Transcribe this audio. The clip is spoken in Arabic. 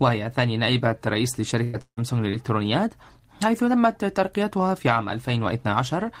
وهي ثاني نائبة رئيس لشركة سامسونج للإلكترونيات حيث تمت ترقيتها في عام 2012